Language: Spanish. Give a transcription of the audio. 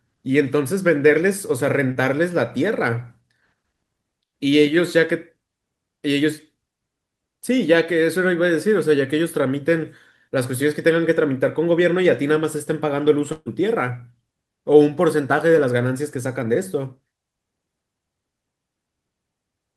y entonces venderles, o sea, rentarles la tierra. Y ellos ya que, y ellos, sí, ya que eso lo iba a decir, o sea, ya que ellos tramiten las cuestiones que tengan que tramitar con gobierno y a ti nada más te estén pagando el uso de tu tierra o un porcentaje de las ganancias que sacan de esto.